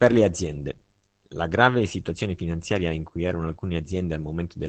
Per le Aziende: La grave situazione finanziaria in cui erano alcune aziende al momento della